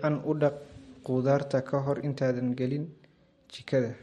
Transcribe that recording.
u dhaq khudaarta ka hor intaadan gelin jikada.